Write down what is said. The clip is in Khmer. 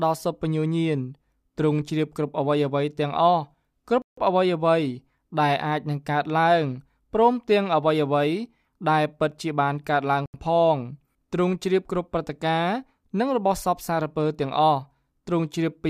ដ៏សុពញ្ញុញាណទ្រង់ជ្រាបគ្រប់អវយវ័យទាំងអស់គ្រប់អវយវ័យដែលអាចនឹងកើតឡើងព្រមទាំងអវយវ័យដែលពិតជាបានកើតឡើងផងទ្រង់ជ្រាបគ្រប់ព្រឹត្តិការណ៍និងរបស់សពសារពើទាំងអស់ទ្រង់ជ្រាបព